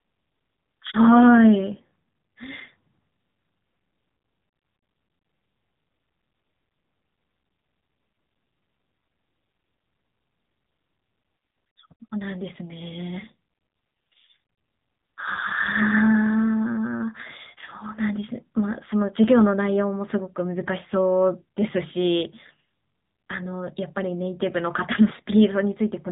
はい。そうなんですね。ああ、そうなんですね。まあ、その授業の内容もすごく難しそうですし、あの、やっぱりネイティブの方のスピードについていく